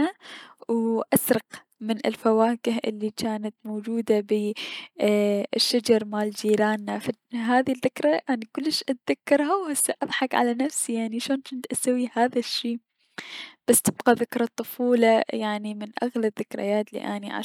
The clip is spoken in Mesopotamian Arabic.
وو اسرق من الفواكه الي جانت موجودة بالشجر مال جيراننا فهذي الذكرى اني كلش اتذكرها و هسة اضحك على نفسي يعني شلون جنت اسوي هذا الشي، بس تبقى ذكرة طفولة ايي يعني من اغلى الذكريات الي اني